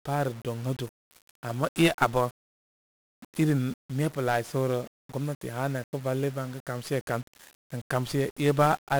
parə donŋado. Ama e' abə irin nepa na a'y səw rə. Gomnati aa hanə i kə vale ran kə' kamshe kan. kən kamshe, e'bə